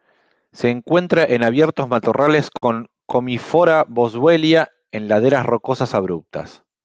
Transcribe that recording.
Se encuentra en abiertos matorrales con "Commiphora-Boswellia" en laderas rocosas abruptas.